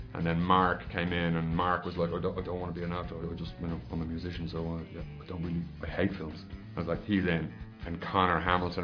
And then Mark came in, and Mark was like, I don't, I don't want to be an actor. I just, you know, I'm a musician, so I, uh, yeah, I don't really, I hate films. I was like, he's in. And Conor Hamilton